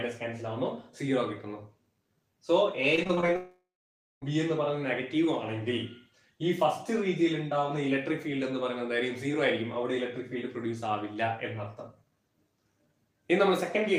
minus cancel ആവുന്നു zero കിട്ടുന്നു so A എന്ന് പറയുന്ന ബി എന്ന് പറയുന്ന നെഗറ്റീവും ആണെങ്കിൽ ഈ ഫസ്റ്റ് റീജിയിൽ ഉണ്ടാവുന്ന ഇലക്ട്രിക് ഫീൽഡ് എന്ന് പറയുന്നത് എന്തായാലും സീറോ ആയിരിക്കും അവിടെ ഇലക്ട്രിക് ഫീൽഡ് പ്രൊഡ്യൂസ് ആവില്ല എന്നർത്ഥം ഇനി നമ്മൾ സെക്കൻഡ് കേസ്